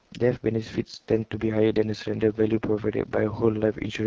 death benefits tend to be higher than the surrender value provided by A whole life insurance